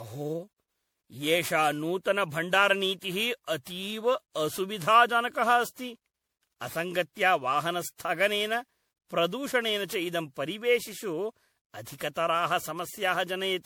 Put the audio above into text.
अहो एषा नूतनभण्डारनीतिः अतीव असुविधाजनकः अस्ति, असङ्गत्या वाहनस्थगनेन, प्रदूषणेन च इदं परिवेशिषु अधिकतराः समस्याः जनयति।